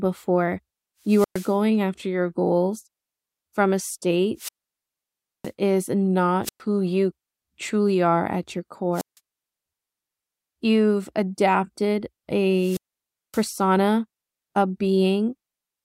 before, going after your goals from a state is not who you truly are at your core. You've adapted a persona, a being.